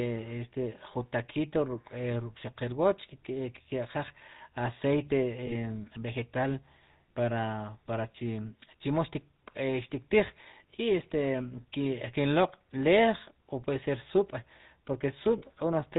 jun takito ruk' saq rwooch i kya'qaaj aciete vegetal para, para chimo xtiktij i este ki'nloq'leej o puede ser sub' porke sub' unos dos